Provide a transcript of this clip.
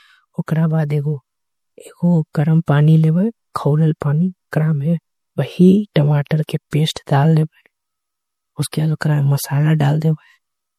उकरा बाद। एको एको गरम पानी लेवे खौलल पानी उकरा मे वही। टमाटर के पेस्ट दाल देवे उसके आज उकरा मसाला। डाल देवे